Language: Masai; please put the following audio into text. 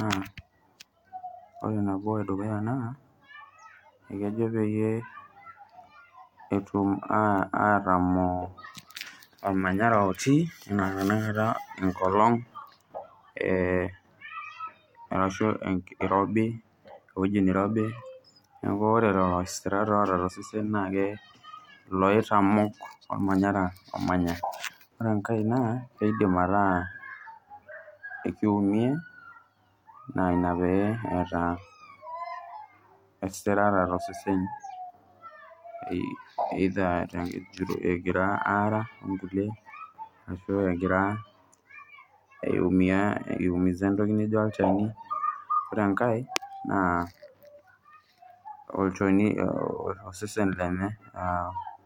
naa, ore nabo edukuya naa ekejo peyie etuma atamoo olmanyara otii anaa tenakata enkolong, arashu enkirobi, weuji neirobi, naaku ore lelo esirat oota te esesen naa kee loitamok olmanyara omanya. Ore enkae naa keidim ataa ekeumia naa inia peeta esirata tosesen either egira aara onkule ashu egira aumiyaa, aiumisa ntoki nijo olchani, ore enkae naa olchoni, osesen lenye